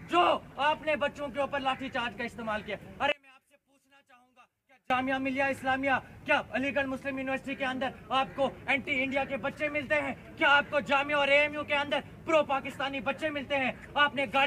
जो आपने बच्चों के ऊपर लाठीचार्ज का इस्तेमाल किया अरे मैं आपसे पूछना चाहूंगा क्या जामिया मिलिया इस्लामिया क्या अलीगढ़ मुस्लिम यूनिवर्सिटी के अंदर आपको एंटी इंडिया के बच्चे मिलते हैं क्या आपको जामिया और एएमयू के अंदर प्रो पाकिस्तानी बच्चे मिलते हैं आपने